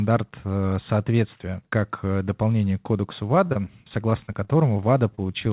стандарт э, соответствия как э, дополнение к кодексу ВАДА, согласно которому ВАДА получила